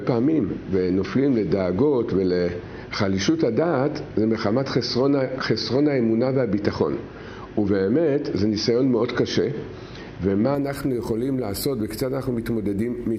פעמים ונופלים לדאגות ולחלישות הדעת זה מחמת חסרון, חסרון האמונה והביטחון. ובאמת זה ניסיון מאוד קשה. ומה אנחנו יכולים לעשות וכיצד אנחנו מתמודדים,